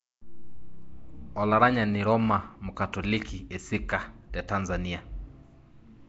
Olaranyani Roma Mkatoliki esika te Tanzania.